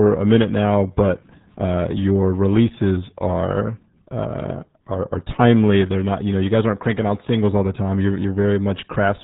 a minute now, but uh, your releases are uh, are, are timely. They're not, you know, you guys aren't cranking out singles all the time. You're, you're very much craftsmen